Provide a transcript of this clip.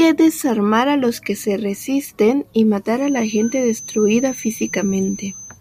que desarmar a los que resisten y matar a la gente destruida físicamente".